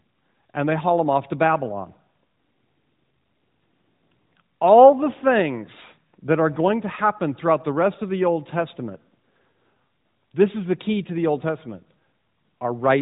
And they haul them off to Babylon. All the things that are going to happen throughout the rest of the Old Testament, this is the key to the Old Testament, are right